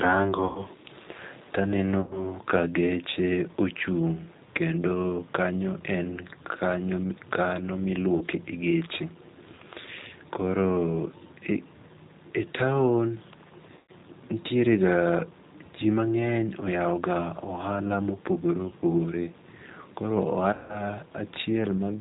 karango taneno ka geche ochung' kendo kanyo en kanyo miluoke geche. Koro e taon ntierega, jii mang'eny oyaoga ohala mopogore opogore. Koro ohala achiel